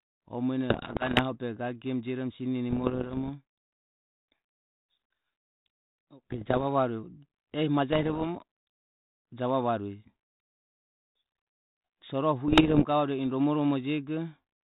o muene agane aho o gage gemore jioromo sine nimorohoromo javavarueje ehi majahirovoromo javavarueje soroho hu i horomo ga anue romoromojego.